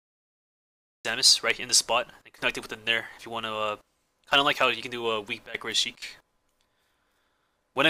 reverse Samus right in the spot and connect it with the Nair if you want to. Uh, kind of like how you can do a weak back air Sheik. When I